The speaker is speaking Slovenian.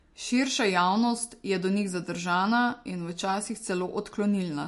Širša javnost je do njih zadržana in včasih celo odklonilna,